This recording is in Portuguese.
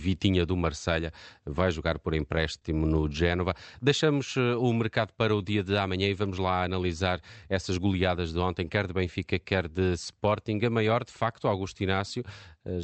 Vitinha do Marselha vai jogar por empréstimo no Génova. Deixamos uh, o mercado para o dia de amanhã e vamos lá analisar essas goleadas de ontem, quer de Benfica, quer de Sporting. A maior, de facto, Augusto Inácio, uh,